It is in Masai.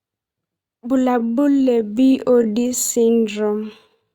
Bulabul le BOD syndrome.